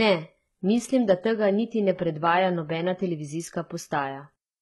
Ne, mislim, da tega niti ne predvaja nobena televizijska postaja.